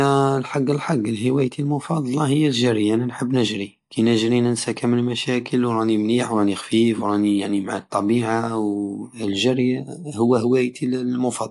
أنايا الحق الحق هوايتي المفضلى هي الجري أنا نحب نجري كي نجري ننسى كامل المشاكل وراني مليح وراني خفيف وراني يعني مع الطبيعة والجري هو هوايتي المفضلة